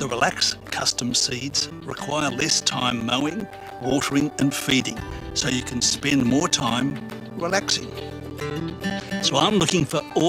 The Relax custom seeds require less time mowing, watering and feeding, so you can spend more time relaxing. So I'm looking for